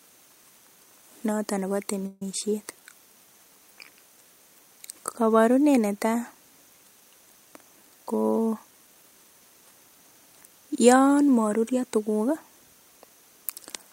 noton nebo temisiet koborunet netaa ko yon moruryo tuguk ih